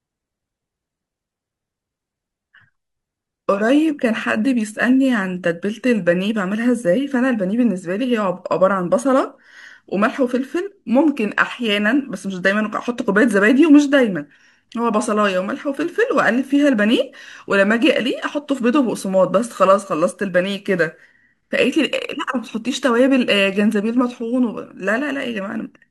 قريب كان حد بيسألني عن تتبيلة البانيه بعملها ازاي فأنا البانيه بالنسبة لي هي عب- عبارة عن بصلة وملح وفلفل ممكن أحيانا بس مش دايما أحط كوباية زبادي ومش دايما هو بصلاية وملح وفلفل وأقلب فيها البانيه ولما أجي أقليه أحطه في بيض وبقسماط بس خلاص خلصت البانيه كده فقالت لي لا ما تحطيش توابل آه، جنزبيل مطحون و... لا لا لا يا جماعه أنا...